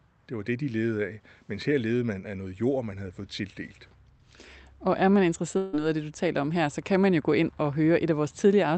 det var det, de levede af. Mens her levede man af noget jord, man havde fået tildelt. Og er man interesseret noget af det, du taler om her, så kan man jo gå ind og høre et af vores tidligere